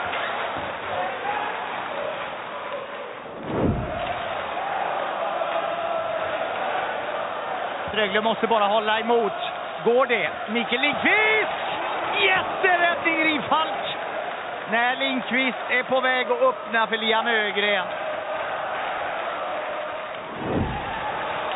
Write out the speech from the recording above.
Rögle måste bara hålla emot. Går det? Mikael Lindqvist! Jätteräddning Rifalk! När Lindqvist är på väg att öppna för Liam Ögren.